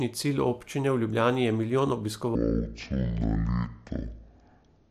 cilj občine v Ljubljani je milijon obiskovalcev na leto,